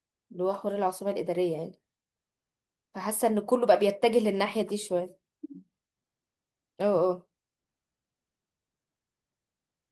اللي هو حوار العاصمه الاداريه يعني فحاسه ان كله بقى بيتجه للناحيه دي شويه اه اه